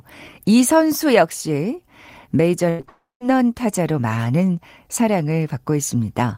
이 선수 역시 메이저리그 홈런 타자로 많은 사랑을 받고 있습니다.